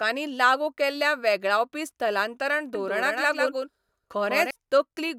लोकांनी लागू केल्ल्या वेगळावपी स्थलांतरण धोरणांक लागून खरेंच तकली